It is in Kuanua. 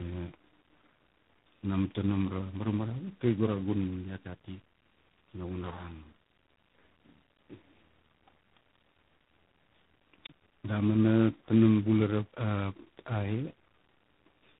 Nam tanam ra maramaravut kai go ra gunan iat ati, Navunaram. Damana, tanam bula ra e,